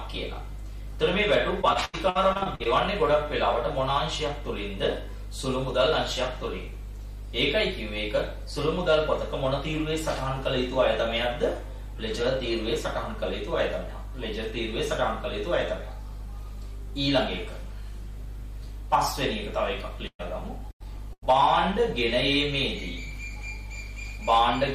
කියලා. එතන මේ වැටු පත්තිකාරමක් ගෙවන්නේ ගොඩක් වෙලාවට මොන අංශයක් තුලින්ද? සුළු මුදල් අංශයක් තුලින්. ඒකයි කිව්වේ ඒක සුළු මුදල් පොතක මොන තීරුවේ සටහන් කළ යුතු අයතමයක්ද? ලෙජර් තීරුවේ සටහන් කළ යුතු අයතමයක්. ලෙජර් තීරුවේ සටහන් කළ යුතු අයතමයක්. ඊළඟ එක. පස්වෙනි එක තව එකක් ලියාගමු. බාණ්ඩ ගෙන යීමේදී බාණ්ඩ